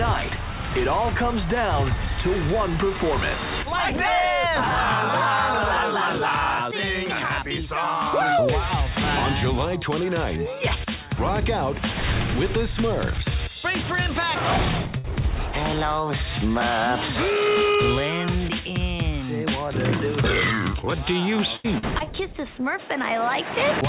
Tonight, it all comes down to one performance. Like this! La la la la, la. sing a happy song. Woo! Wow. On July 29th, yes! Rock out with the Smurfs. Brace for impact! Hello, Smurfs. Blend in. What do you sing? I kissed a Smurf and I liked it.